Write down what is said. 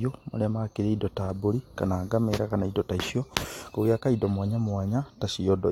marĩa makĩri indo ta mbũri, kana ngamĩra kana indo ta icio, gũgĩaka indo mwanya mwanya ta ciondo